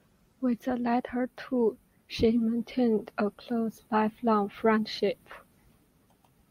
With the latter two she maintained a close lifelong friendship.